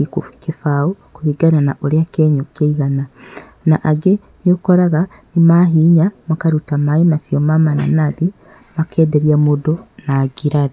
gĩbaũ kũringana na ũrĩa kĩenyũ kĩigana na angĩ nĩ ũkoraga nĩ mahihinya makaruta maĩ macio ma mananathi makenderia mũndũ na ngirathi.